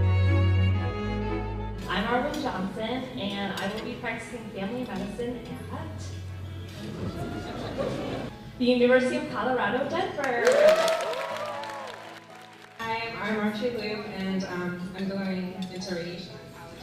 I'm Arvin Johnson, and I will be practicing family medicine at the University of Colorado, Denver. Hi, I'm Archie Liu, and um, I'm going into radiation